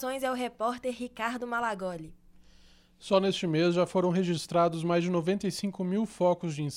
é o repórter Ricardo Malagoli. Só neste mês já foram registrados mais de 95 mil focos de